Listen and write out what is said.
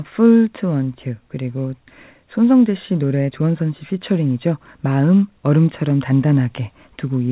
Full to Want You 그리고 손성재 씨 노래 조원선 씨 피처링이죠. 마음 얼음처럼 단단하게 두고